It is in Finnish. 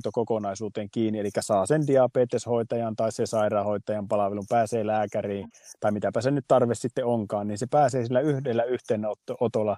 hoitokokonaisuuteen kiinni, eli saa sen diabeteshoitajan tai se sairaanhoitajan palvelun, pääsee lääkäriin tai mitäpä se nyt tarve sitten onkaan, niin se pääsee sillä yhdellä yhteenotolla